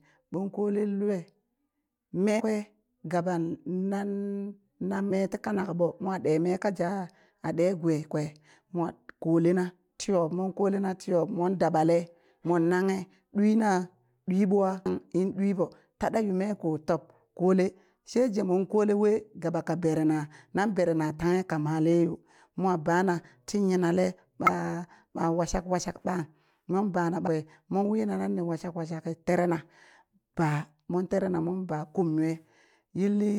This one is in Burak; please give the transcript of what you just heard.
ɓon kolen lue me kwe gaba naan na me ti kanak ɓo. mwa ɗe me ka ja a ɗe gwe kwe mo kelena tiyon mon kolena tiyob mo daɓale mon nanghe ɗwina? ɗwiɓwa? nang in ɗwiɓo ta ɗe yu me ko tob kole sheje mon kole we gaba ka berena nan berena tanghe ka male yo mo bana ti yinale ɓa ɓa wasak wasak ɓang mon bana kwe mon wina nan ne wasa wasak terena ɓa mon terena mon ba kum nwe